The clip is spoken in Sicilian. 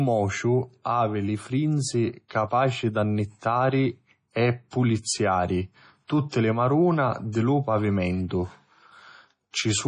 mociu avi li frinzi capaci d'annittari e puliziari tutti li maruna di lu pavimentu. Ci ni